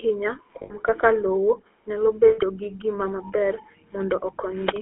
ahinya kuom kaka lowo nyalo bedo gi ngima maber mondo okonygi